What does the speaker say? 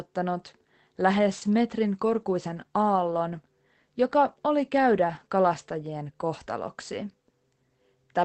aiheuttanut lähes metrin korkuisen aallon, joka oli käydä kalastajien kohtaloksi.